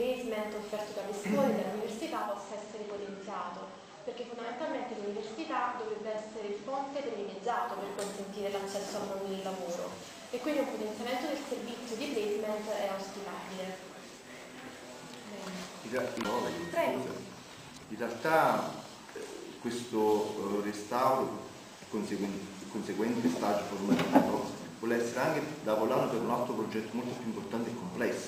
placement offerto dalle scuole e dall'università possa essere potenziato perché fondamentalmente l'università dovrebbe essere il ponte privilegiato per consentire l'accesso al mondo del lavoro e quindi un potenziamento del servizio di placement è auspicabile. In realtà eh, questo eh, restauro conseguente stagio formativo vuole essere anche da volano per un altro progetto molto più importante e complesso.